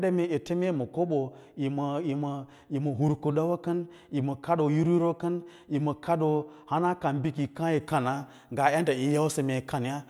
mee ete yi ma kobo yi ma hir kuda kən yi ma kadoo yur yur wa kən yima kaɗoo yur yur wa bəkake ki yi kaã yi kana ngaa yaɗau yin yausə yi